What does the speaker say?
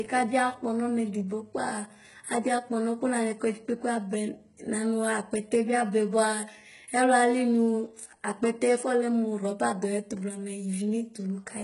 kadiɛ akpɔnɔ nɔnidigbo kpa adi akpɔ nɔ kʋ nanɛ kʋɛdi kpekpe ƒɔlɛ mʋ ɣɔba dʋɛtʋ blamɛ ivi netʋ nʋ